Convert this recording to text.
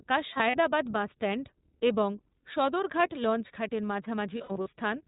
Dhaka Sayedabad bus stand এবং সদরঘাট লঞ্চঘাটের মাঝামাঝি অবস্থান